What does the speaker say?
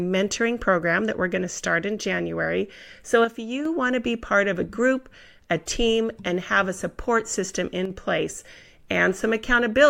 mentoring program that we're going to start in January. So if you want to be part of a group, a team, and have a support system in place, and some accountability,